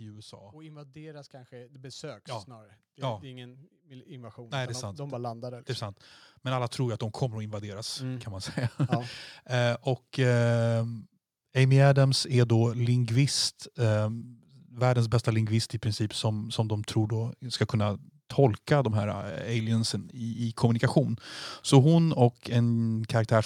USA. Och invaderas kanske, det besöks ja. snarare. Det, ja. det, är ingen invasion. Nej, det är sant. De, de bara landar där. Liksom. Det är liksom. sant. Men alla tror ju att de kommer att invaderas mm. kan man säga. Ja. eh, och eh, Amy Adams är då lingvist, eh, världens bästa lingvist i princip som, som de tror då ska kunna tolka de här eh, aliensen i, i, kommunikation. Så hon och en karaktär